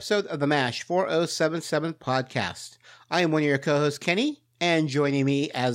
episode of the MASH 4077 podcast. I am one of your co hosts, Kenny, and joining me, as